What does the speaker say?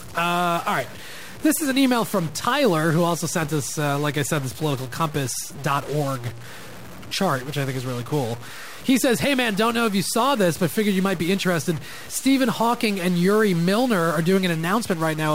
Uh, all right. This is an email from Tyler, who also sent us, uh, like I said, this politicalcompass.org chart, which I think is really cool. He says, Hey man, don't know if you saw this, but figured you might be interested. Stephen Hawking and Yuri Milner are doing an announcement right now